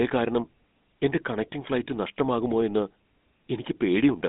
കാരണം എന്റെ connecting flight നഷ്ടമാകുമോയെന്ന് എനിക്ക് പേടിയുണ്ട്.